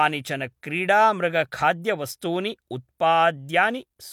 कानिचन क्रीडामृगखाद्यवस्तूनि उत्पाद्यानि